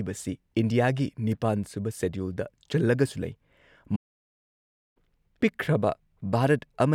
ꯍꯥꯏꯔꯤꯕꯁꯤ ꯏꯟꯗꯤꯌꯥꯒꯤ ꯅꯤꯄꯥꯟ ꯁꯨꯕ ꯁꯦꯗ꯭ꯌꯨꯜꯗ ꯆꯜꯂꯒꯁꯨ ꯂꯩ ꯄꯤꯛꯈ꯭ꯔꯕ ꯚꯥꯔꯠ